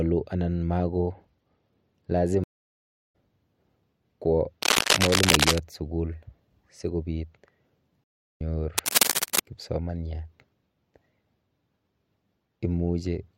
anan mako lazima kwo mwalimoiyot sukul sikobit konyor kipsomanyat. Imuchi